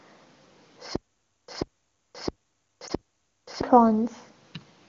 Soup Prawns